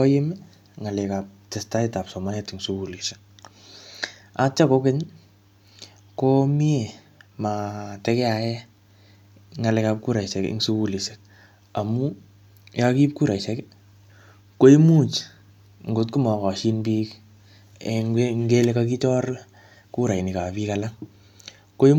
koim ng'alekap testaet ap somanet eng sukulishek. Atya kokeny, ko mie matikeae ng'alekap kuraishek eng sukulishek. Amu, yakakiip kuraishek, ko imuch ngotko makashin bii, ngele kakichor kurainik ap biik alak,